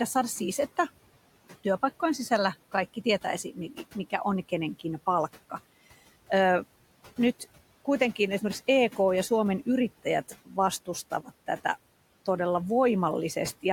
saada siis, että työpaikkojen sisällä kaikki tietäisi, mikä on kenenkin palkka. nyt kuitenkin esimerkiksi EK ja Suomen yrittäjät vastustavat tätä todella voimallisesti. Ja